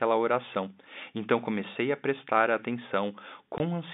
aquela oração. Então comecei a prestar atenção com